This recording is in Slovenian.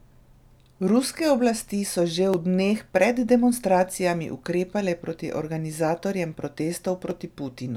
Ruske oblasti so že v dneh pred demonstracijami ukrepale proti organizatorjem protestov proti Putinu.